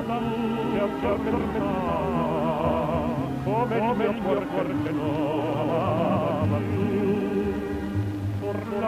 mute addormentata, come il mio cuor che non amava più. Torna